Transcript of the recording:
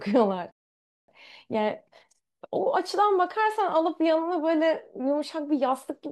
kokuyorlar. Yani O açıdan bakarsan alıp yanına böyle yumuşak bir yastık gibi